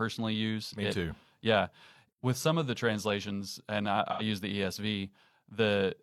personally use. Me it, too. Yeah. With some of the translations, and I, I use the ESV, the